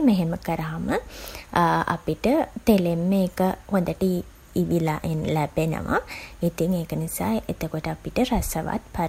මෙහෙම කරහම අපිට තෙලෙන්ම ඒක හොඳට ඉවිලා ලැබෙනවා. ඉතින් ඒක නිසා එතකොට අපිට රසවත්